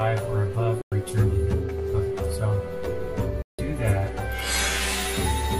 5 or above and return to Okay, so do that.